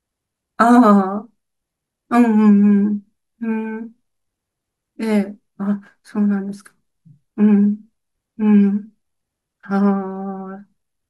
ああ、うん、うん、うん、うん、ええ、あ、そうなんですか。うん、うん、ああ、